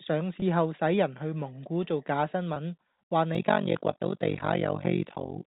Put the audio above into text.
上市後洗人去蒙古做假新聞，話你間野挖到地下有稀土